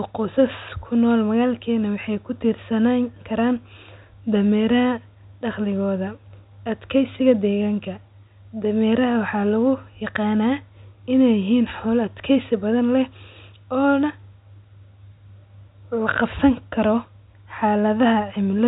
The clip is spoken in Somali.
waxeey ku tirsanan karaan daqalaha dameeraha, waa xoolo adkeysi leh oo laqabsan karo xaladaha cimilada